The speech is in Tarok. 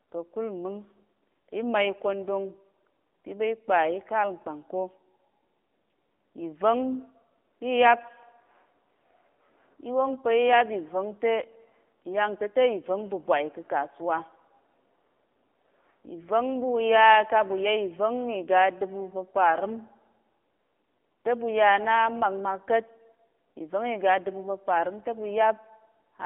kakul kakul mmìng ima ikondong iɓi pka ikal nkpang ko ìvá̱ng iyap, iwongpa̱ iya ìvá̱ngte yangta̱te ìvá̱ng bubwai ka̱ kasuwa, ìvá̱ng buya kaɓu ye ìvá̱ng iga dubu pa̱ parim ta̱ɓu yana makmak ka̱t ìvá̱ng iga dubu pa̱ parim ta̱ɓuyap